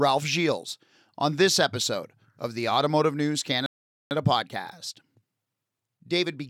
Ralph Gilles, on this episode of the Automotive News Canada podcast. David